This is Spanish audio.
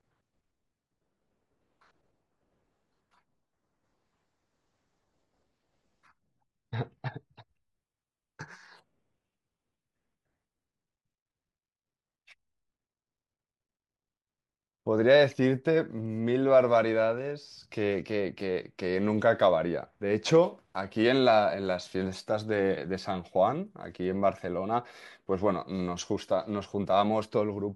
Podría decirte mil barbaridades que, que- que- que nunca acabaría. De hecho, aquí en la- en las fiestas de, de San Juan, aquí en Barcelona, pues bueno, nos, justa- nos juntábamos todo el grupo